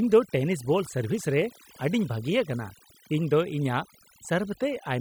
ᱤᱧ ᱫᱚ tennis ball service ᱨᱮ ᱟᱹᱰᱤᱧ ᱵᱷᱟᱜᱮ ᱟᱠᱟᱱᱟ ᱾ ᱤᱧ ᱫᱚ ᱤᱧᱟᱜ ᱥᱟᱨᱵᱷ ᱛᱮ